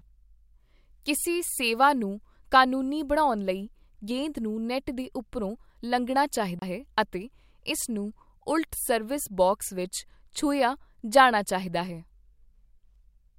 ਕਿਸੇ ਸੇਵਾ ਨੂੰ ਕਾਨੂੰਨੀ ਬਣਾਉਣ ਲਈ, ਗੇਂਦ ਨੂੰ ਨੈੱਟ ਦੇ ਉੱਪਰੋਂ ਲੰਘਣਾ ਚਾਹੀਦਾ ਹੈ ਅਤੇ ਇਸ ਨੂੰ ਉਲਟ ਸਰਵਿਸ ਬਾਕਸ ਵਿੱਚ ਛੂਹਿਆ ਜਾਣਾ ਚਾਹੀਦੀ ਹੈ।